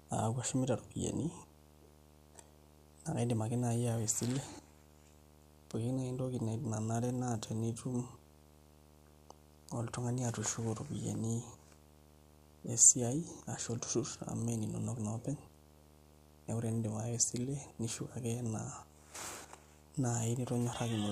eeku ashumita iropiyiani naa kaidim ake naai aawa esile pooki naa entoki nanare naa tenitum oltung'ani atushuko iropiyiani esiai ashu olturrur amu mee ininonok naa openy, neeku tenindip aawa esile nishuk ake enaa naai nirukokinote